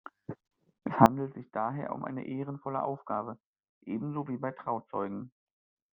Es handelt sich daher um eine ehrenvolle Aufgabe, ebenso wie bei Trauzeugen.